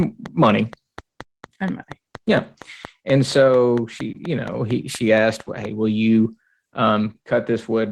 money. And money. Yeah. And so she, you know, he, she asked, well, hey, will you um, cut this wood,